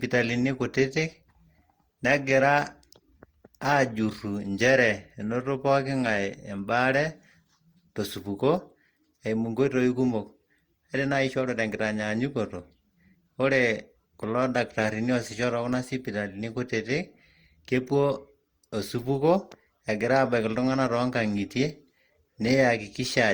isipitalini kutitik negira aajuru inchere, enoto pooking'ae ebaare tosupuko eimu inkoitoi kumok, ore naaji te nkitanyaankoto, ore kulo dakitarini oosisho te kuna sipitalini kutitik, kepuo osupuko, egira aabaiki iltung'anak too nkang'itie neyakikisha